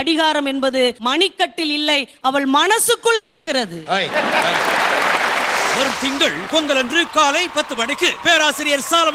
கடிகாரம் என்பது மணிக்கட்டில் இல்லை அவள் மனசுக்குள் இருக்கிறது வரும் திங்கள் பொங்கல் அன்று காலை பத்து மணிக்கு பேராசிரியர் சாலமன்